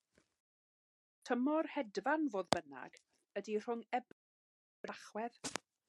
tymor hedfan, fodd bynnag ydy rhwng Ebrill Thachwedd.